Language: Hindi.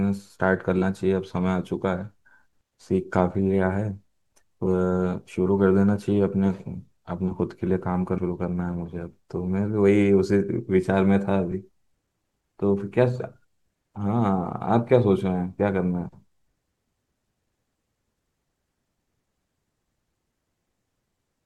स्टार्ट कर लेना चाहिए अब समय आ चुका है सीख काफ़ी लिया है तो अ, शुरू कर देना चाहिए अपने अपने खुद के लिए काम करना शुरू करना है मुझे अब तो मैं भी वही उसी विचार में था अभी तो फिर क्या हाँ आप क्या सोच रहे हैं क्या करना है